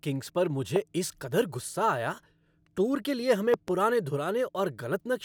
Kings पर मुझे इस कदर गुस्सा आया, टूर के लिए हमें पुराने धुराने और गलत नक्शे